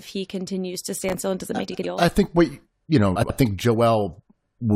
he continues to stand still and doesn't make a deal? I think what you know, I think Joel